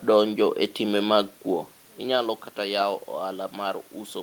donjo e timbe mag kuwo inyalo kata yawo ohala mar uso